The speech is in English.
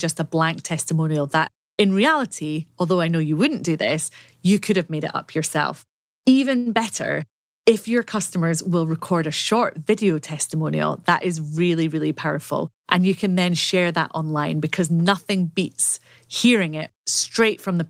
just a blank testimonial that in reality, although I know you wouldn't do this, you could have made it up yourself. Even better, if your customers will record a short video testimonial, that is really, really powerful. And you can then share that online because nothing beats hearing it straight from the